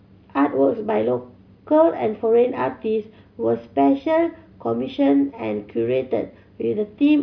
artworks by local and foreign artist was special commissioned and curated with the theme